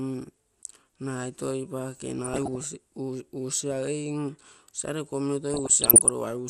nagai usia rekuomino toi usia nko lougai